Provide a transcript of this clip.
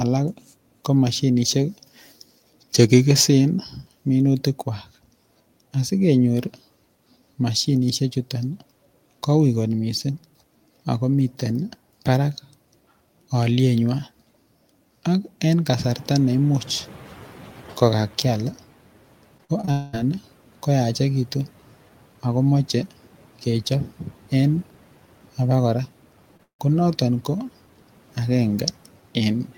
alak ko machinisiek chekikesen minutikkwak. Asigenyor mashinisie chuto ko ui kot mising ago miten barak alyenywan ak en kasarta ne imuch komakial ko anan koyachekitun ago moche kechop en abokora. Ko noton ko agenge en